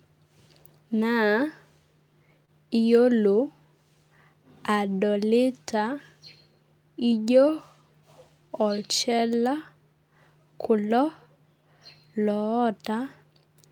naa iyiolo adolita ijo olchala kulo loota